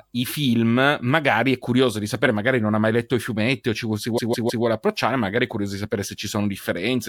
i film magari è curioso di sapere, magari non ha mai letto i fumetti o ci si vuole approcciare, magari è curioso di sapere se ci sono differenze,